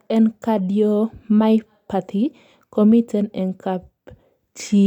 en cardiomyopathy komiten en kapchiisiek